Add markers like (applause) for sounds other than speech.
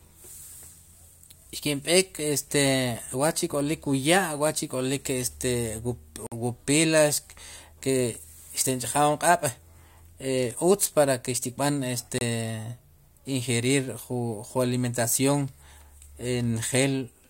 Xkinb'eek este wa'chi'k'olik wu ya' wa'chi'k'olik este wu wupila ke xtinch'ja' wun q'aab' (hesitation) utz para ke xtib'an este ingerir ju alimentación njel